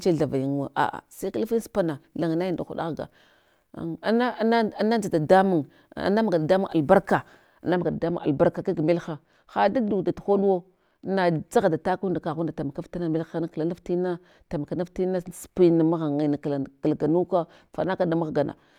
lavayingu àà sai klafin supana langanayin dan ghuɗa ghga. Ana ana anaza dadamun ana maga dadamun albarka, ana maga dadamun albarka kag melha, ha dadɗuk dat hoɗuwo, na dzagha da takunda kaghunda tamakaf tana melhana klanaf tina, tamakanaf tina supina maghangin klan klaga muka, fanaka da mahgana,